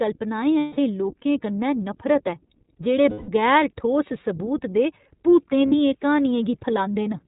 कल्पनाएं आह्‌ले लोकें कन्नै नफरत ऐ जेह्ड़े बगैर ठोस सबूत दे भूतें दियें क्हानियें गी फलांदे न।